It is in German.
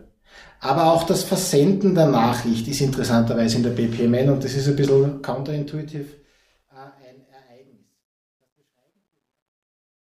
Aber auch das Versenden der Nachricht ist interessanterweise in der BPMN und das ist ein bisschen counterintuitiv äh, ein Ereignis. Das heißt, wir schreiben die Bewerbung und dann wird